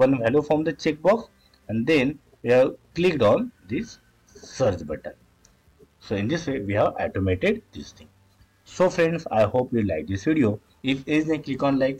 one value from the checkbox and then we have clicked on this search button so in this way we have automated this thing so friends, I hope you like this video. If is then click on like,